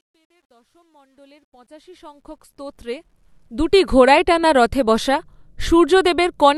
ঋগ্বেদের দশম মণ্ডলের পঁচাশি সংখ্যক স্তোত্রে, দুটি ঘোড়ায় টানা রথে বসা সূর্যদেবের কনের